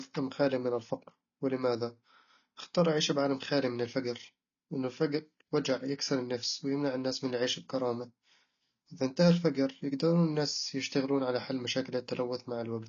أم خالٍ من الفقر؟ ولماذا؟ أختار أعيش بعالم خالي من الفقر لأن الفقر وجع يكسر النفس ويمنع الناس من العيش بكرامة إذا انتهى الفقر، يقدرون الناس يشتغلون على حل مشاكل التلوث مع الوقت